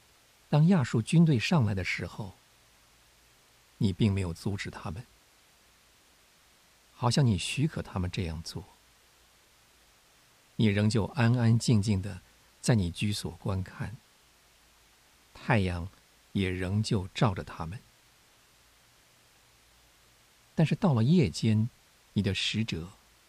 当亚述军队上来的时候，你并没有阻止他们，好像你许可他们这样做。你仍旧安安静静的在你居所观看，太阳也仍旧照着他们，但是到了夜间。你的使者